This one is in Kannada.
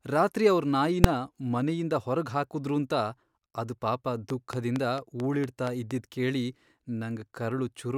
ರಾತ್ರಿ ಅವ್ರ್ ನಾಯಿನ ಮನೆಯಿಂದ ಹೊರ್ಗ್ ಹಾಕುದ್ರೂಂತ ಅದ್ ಪಾಪ ದುಃಖದಿಂದ ಊಳಿಡ್ತಾ ಇದ್ದಿದ್ ಕೇಳಿ ನಂಗ್ ಕರ್ಳು